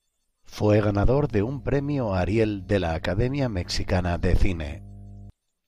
Fue ganador de un Premio Ariel de la Academia Mexicana de Cine.